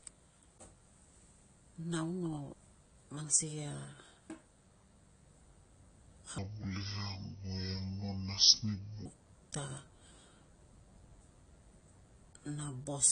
Nau no mang sikei a kavulik voiang no nas ni buk ta na bos